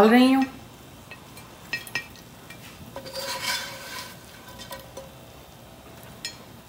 रही हूँ